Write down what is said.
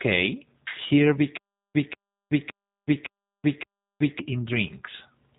Tokay" here became in Drinks".